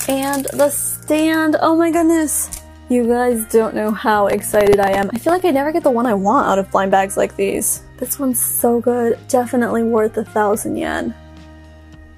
And the stand, oh my goodness. You guys don't know how excited I am. I feel like I never get the one I want out of blind bags like these. This one's so good. Definitely worth a thousand yen.